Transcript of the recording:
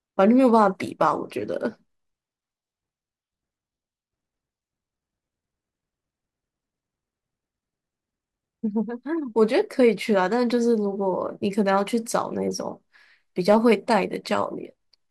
完全没有办法比吧，我觉得。我觉得可以去啊，但是就是如果你可能要去找那种比较会带的教练，